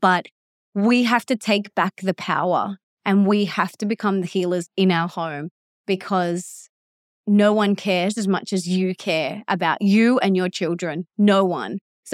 But we have to take back the power and we have to become the healers in our home because no one cares as much as you care about you and your children. No one. So